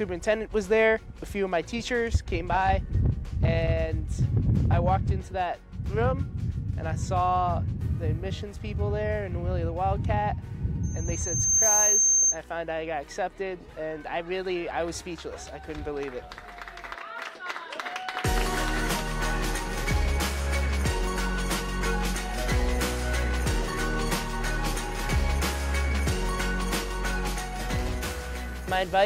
superintendent was there, a few of my teachers came by, and I walked into that room and I saw the admissions people there and Willie the Wildcat and they said surprise. I found out I got accepted, and I really I was speechless. I couldn't believe it. My advice